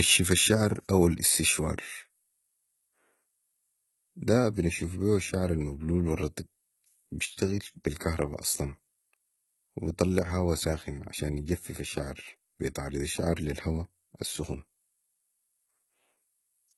منشف الشعر او الاستشوار ده بنشفو بيهو الشعر المبلول والرطب بشتغل بي الكهرباء اصلا وبطلع هواء سخن عشان يجفف الشعر بي تعريض الشعر لي الهواء السخن